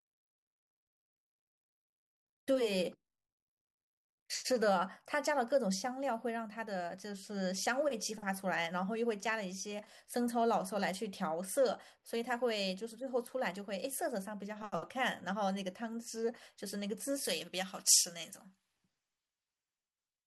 对，是的，它加了各种香料，会让它的就是香味激发出来，然后又会加了一些生抽、老抽来去调色，所以它会就是最后出来就会，诶，色泽上比较好看，然后那个汤汁就是那个汁水也比较好吃那种